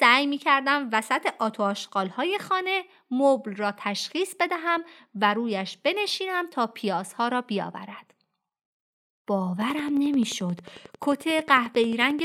سعی می کردم وسط آتواشقال های خانه مبل را تشخیص بدهم و رویش بنشینم تا پیازها را بیاورد. باورم نمیشد کته قهوه‌ای رنگ